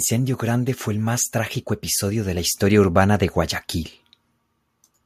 Incendio Grande fue el más trágico episodio de la historia urbana de Guayaquil.